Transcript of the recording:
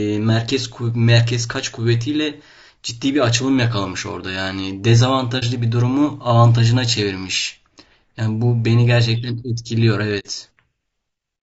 e, merkez kuv- merkez kaç kuvvetiyle ciddi bir açılım yakalamış orada. Yani dezavantajlı bir durumu avantajına çevirmiş. Yani bu beni gerçekten etkiliyor. Evet.